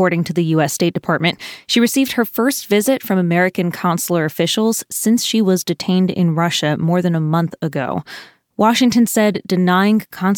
according to the U.S. State Department. She received her first visit from American consular officials since she was detained in Russia more than a month ago. Washington said denying consular